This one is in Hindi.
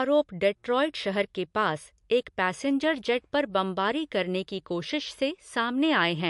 आरोप डेट्रॉइट शहर के पास एक पैसेंजर जेट पर बमबारी करने की कोशिश से सामने आए